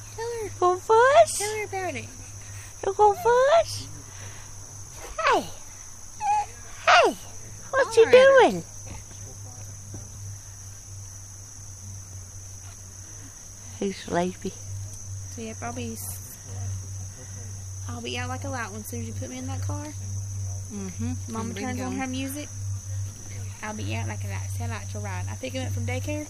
Tell her. Go first. Tell her about it. You go first. Hey. Hey. What All you right. doing? He's sleepy. So yep, I'll be I'll be out like a light when soon as you put me in that car. Mm-hmm. Mama turns on her music. I'll be out like a light. Say I like to ride. I pick him up from daycare.